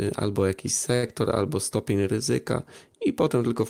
albo jakiś sektor, albo stopień ryzyka i potem tylko